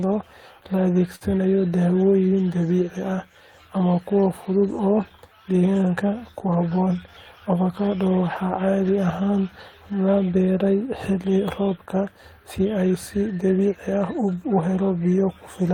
la adeegsanayo daawooyin dabiici ah ama kuwo fudud oo deegaanka ku habboon. Avokadada waxaa caadi ahaan la beeraa xilli roobaadka si ay si dabiici ah u helo biyo ku filan,